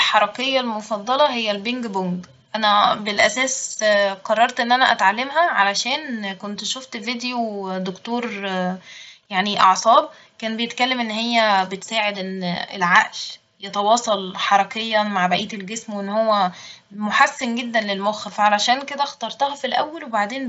الحركية المفضلة هي البينج بونج ، أنا بالأساس قررت إن أنا أتعلمها علشان كنت شفت فيديو دكتور يعني أعصاب كان بيتكلم إن هي بتساعد إن العقل يتواصل حركيا مع بقية الجسم وإن هو محسن جدا للمخ فعلشان كده اخترتها في الأول وبعدين